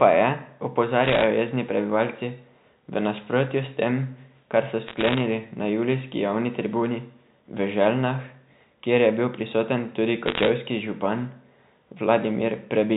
pa je, opozarjajo jezni prebivalci, v nasprotju s tem, kar so sklenili na julijski javni tribuni v Željnah, kjer je bil prisoten tudi kočevski župan Vladimir